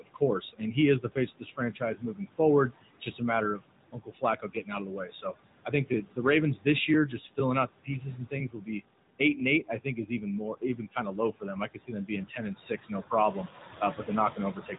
of course. And he is the face of this franchise moving forward. It's just a matter of Uncle Flacco getting out of the way. So I think that the Ravens this year, just filling out the pieces and things, will be eight and eight, I think, is even more, even kind of low for them. I could see them being ten and six, no problem. Uh, but they're not going to overtake